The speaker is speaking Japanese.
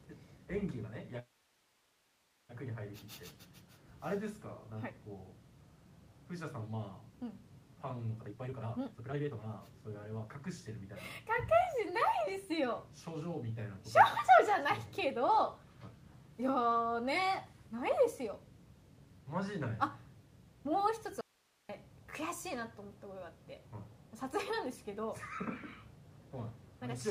て。演技がね役に入るしってあれですかなんかこう、はい、藤田さんまあ、うん、ファンの方いっぱいいるから、うん、そうプライベートなそういうあれは隠してるみたいな隠してないですよ症状みたいなこと症状じゃないけど、はい、いやねないですよマジないあもう一つい悔しいなと思ったことがあって、撮影なんですけど、一応